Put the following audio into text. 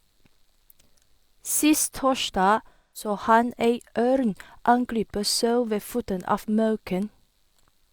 Sist torsdag han ei ørn angripe sau ved foten av Mauken.